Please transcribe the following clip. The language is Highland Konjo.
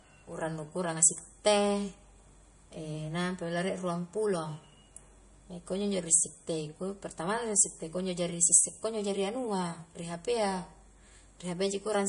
urang nu ku uranga sitte, nampami la rie ruang pulo, kunjojo ri sitteku pertamana nu sitte kunjoja sisse kunjoja ri anua, ri hp a, ri hp a ji ku urang